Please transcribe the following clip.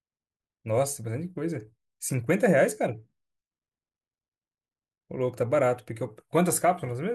Nossa, bastante coisa. 50 reais, cara? Ô, louco, tá barato. Porque eu... Quantas cápsulas